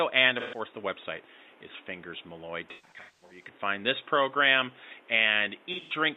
And of course, the website is fingersmalloy.com where you can find this program and Eat, Drink,